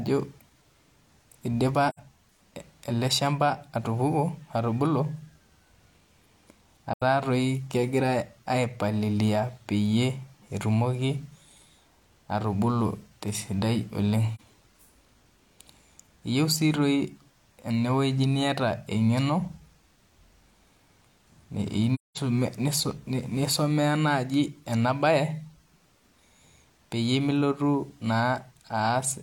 ajo idipa eleshamba atupuku neaku kegirai apialilia petumoki atubulu tesidai oleng ,eyieu si enewueji nieata engeno eyieu nisumia enabae peyie milotu aas